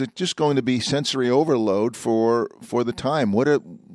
it just going to be sensory overload for for the time? What are, what